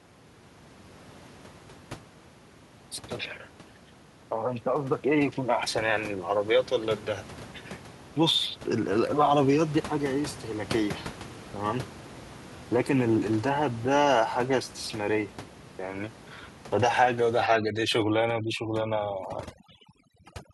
طب، هو أنت قصدك إيه يكون أحسن يعني العربيات ولا الدهب؟ بص ال- ال- العربيات دي حاجة ايه استهلاكية تمام لكن ال- الذهب ده حاجة استثمارية يعني فده حاجة وده حاجة دي شغلانة ودي شغلانة